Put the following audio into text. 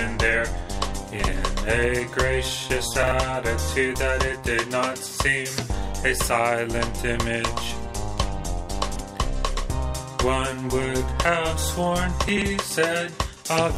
there. In a gracious attitude that it did not seem a silent image. One would have sworn, he said,